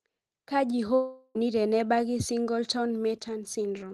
kaji hoo ikoni tenebaki Singleton merten syndome?